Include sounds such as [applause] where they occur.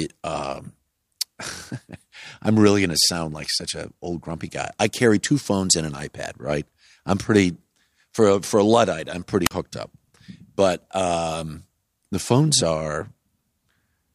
um, [laughs] I'm really going to sound like such an old grumpy guy. I carry two phones and an iPad. Right? I'm pretty for a, for a luddite. I'm pretty hooked up, but um, the phones are